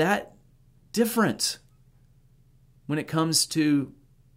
that different when it comes to